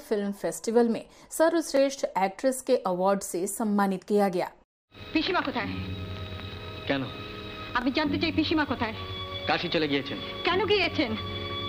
film festival में सर्वश्रेष्ठ actress के अवार्ड से सम्मानित किया गया जानते কোথায় কেন আমি জানতে চাই পিসিমা কোথায় কাশি চলে